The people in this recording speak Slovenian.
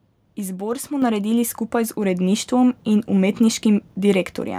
Izbor smo naredili skupaj z uredništvom in umetniškim direktorjem.